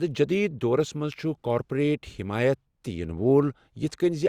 جٔدیٖد دورَس منٛز چھُ کارپوریٹ حٮ۪مایت تہِ یِنہٕ وول، یِتھ کٔنۍ زِ